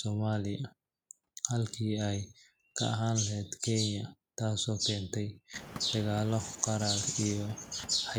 Soomaaliya halkii ay ka ahaan lahaayeen Kenya taasoo keentay dagaallo qaraar iyo